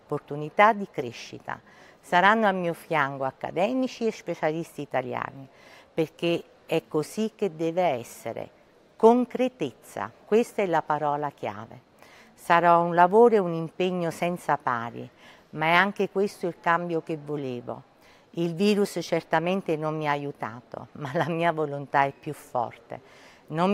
opportunità di crescita. Saranno al mio fianco accademici e specialisti italiani, perché è così che deve essere. Concretezza, questa è la parola chiave. Sarà un lavoro e un impegno senza pari, ma è anche questo il cambio che volevo. Il virus certamente non mi ha aiutato, ma la mia volontà è più forte. Non